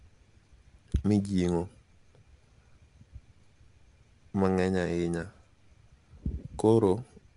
mijing'o mang'eny ahinya, koro